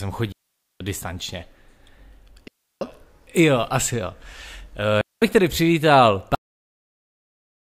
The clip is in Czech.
sem chodíme distančně. Jo, asi jo. bych tady přivítal